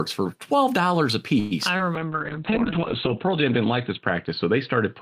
for $12 a piece i remember imports. 10 to 12, so pearl jam didn't like this practice so they started